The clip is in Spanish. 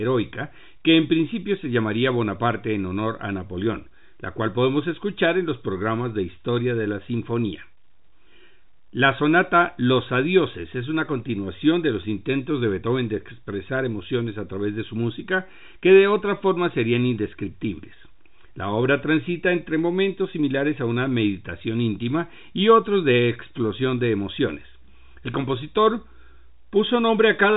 Heroica, que en principio se llamaría Bonaparte en honor a Napoleón, la cual podemos escuchar en los programas de historia de la Sinfonía. La sonata Los Adioses es una continuación de los intentos de Beethoven de expresar emociones a través de su música que de otra forma serían indescriptibles. La obra transita entre momentos similares a una meditación íntima y otros de explosión de emociones. El compositor puso nombre a cada